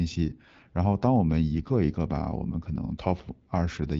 息。然后，当我们一个一个把我们可能 top 二十的